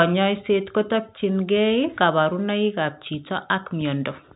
Kanyoiset kotokyinkee kaborunoik ab chiito ak miondo